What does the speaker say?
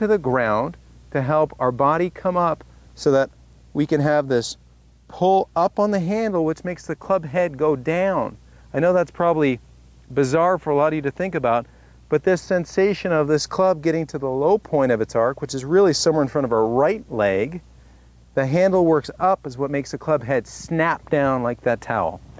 the ground to help our body come up so that we can have this pull up on the handle which makes the club head go down. I know that's probably bizarre for a lot of you to think about, but this sensation of this club getting to the low point of its arc, which is really somewhere in front of our right leg, the handle works up is what makes the club head snap down like that towel.